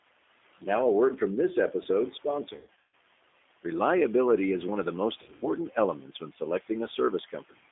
Now, a word from this episode's sponsor. Reliability is one of the most important elements when selecting a service company.